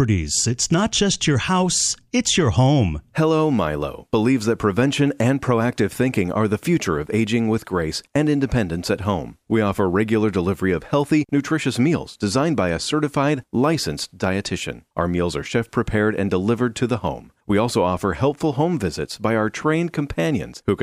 properties. It's not just your house it's your home. Hello, Milo believes that prevention and proactive thinking are the future of aging with grace and independence at home. We offer regular delivery of healthy, nutritious meals designed by a certified, licensed dietitian. Our meals are chef prepared and delivered to the home. We also offer helpful home visits by our trained companions who can